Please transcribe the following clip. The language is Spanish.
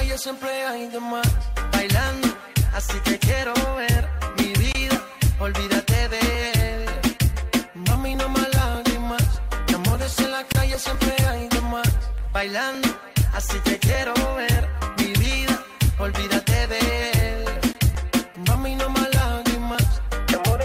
calle siempre hay de más. Bailando Así te quiero ver, mi vida, olvídate de él. Mami, no más lágrimas, mi amor es en la calle siempre hay más. Bailando, así te quiero ver, mi vida, olvídate de él. Mami, no más lágrimas, mi amor